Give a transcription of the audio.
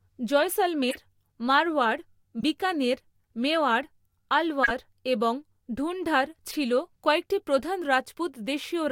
জয়সলমের, মারওয়াড়, বিকানের, মেওয়াড়, আলওয়ার এবং ঢুন্ঢাড় ছিল কয়েকটি প্রধান রাজপুত দেশীয়